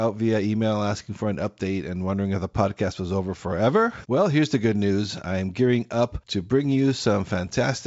out via email asking for an update and wondering if the podcast was over forever. Well, here's the good news: I am gearing up to bring you some fantastic